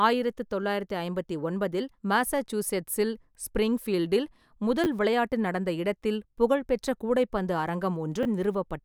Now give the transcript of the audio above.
ஆயிரத்து தொள்ளாயிரத்து ஐம்பத்தி ஒன்பதில் மாசசூசெட்ஸில், ஸ்பிரிங்ஃபீல்டில் முதல் விளையாட்டு நடந்த இடத்தில் புகழ் பெற்ற கூடைப்பந்து அரங்கம் ஒன்று நிறுவப்பட்டது.